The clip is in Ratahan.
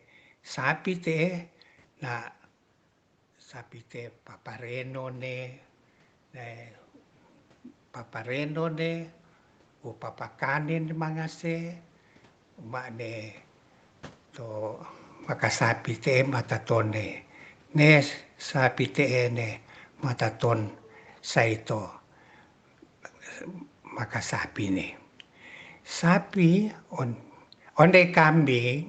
sapi te'e na sapi te paparennone, paparennone wo papa kandin mangase ba'ne to maka sapi te'e maka mata tonde nes sapi te'e ne mataton saito maka sapi ne, sapi ondei kambing